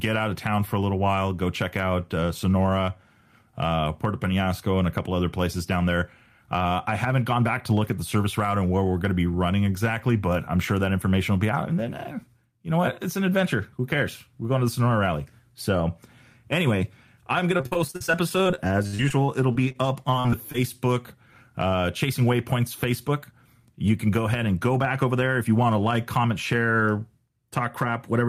get out of town for a little while. Go check out uh, Sonora, uh, Puerto Penasco, and a couple other places down there uh, I haven't gone back to look at the service route and where we're going to be running exactly, but I'm sure that information will be out. And then, eh, you know what? It's an adventure. Who cares? We're going to the Sonora Rally. So, anyway, I'm going to post this episode as usual. It'll be up on the Facebook, uh, Chasing Waypoints Facebook. You can go ahead and go back over there if you want to like, comment, share, talk crap, whatever